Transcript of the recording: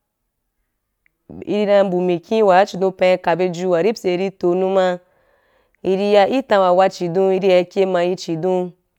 i na mbu mikhin wa chidon pai ka bye ju wa ri pye rito numa i ri ya ki tan wa wa chidom i ri ya yake ma yi chidon